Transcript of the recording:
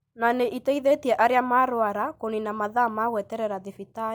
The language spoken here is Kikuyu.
na nĩ ĩteithĩtie arĩa marwara kũniina mathaa ma gweterera thibitarĩ-inĩ.